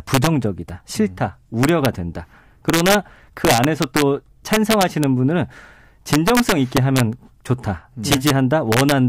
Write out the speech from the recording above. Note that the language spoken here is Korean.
부정적이다. 싫다. 음. 우려가 된다. 그러나 그 안에서 또 찬성하시는 분들은 진정성 있게 하면 좋다. 네. 지지한다. 원한다.